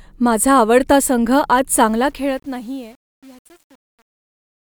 माझा आवडता संघ आज चांगला खेळत नाहीये याचंच दुःख आहे मला.